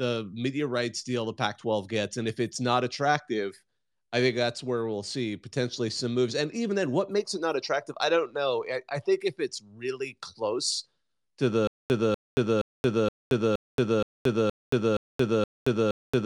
the media rights deal the Pac-12 gets, and if it's not attractive, I think that's where we'll see potentially some moves. And even then, what makes it not attractive? I don't know. I, I think if it's really close to the